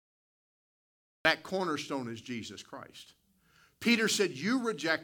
That cornerstone is Jesus Christ. Peter said, You rejected